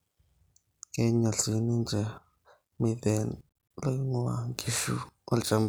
keinyal sii ninche methane loingua nkishu olchambai